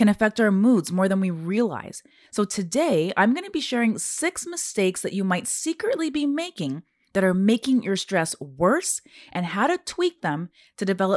can affect our moods more than we realize. So today, I'm going to be sharing six mistakes that you might secretly be making that are making your stress worse and how to tweak them to develop